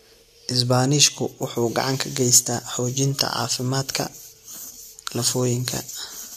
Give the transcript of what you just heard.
Isbaanishku wuxuu gacan ka geystaa xoojinta caafimaadka lafooyinka.